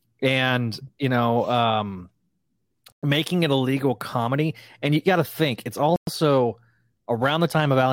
and you know, um, making it a legal comedy. And you got to think it's also around the time of Ally